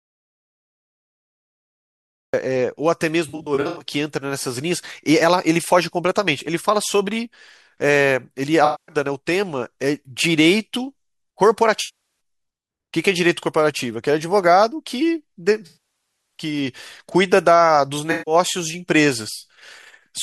é- é- ou até mesmo o dorama que entra nessas linhas. E ela, ele foge completamente. Ele fala sobre, é, ele aborda, né, o tema é direito corporativo. que que é direito corporativo? É Aquele advogado que de- que que cuida da, dos negócios de empresas.